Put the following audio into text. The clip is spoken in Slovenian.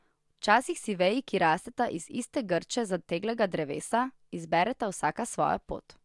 Včasih si veji, ki rasteta iz iste grče zateglega drevesa, izbereta vsaka svojo pot.